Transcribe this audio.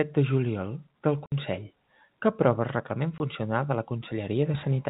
de juliol, del Consell, que aprova el Reglament Funcional de la Conselleria de Sanitat.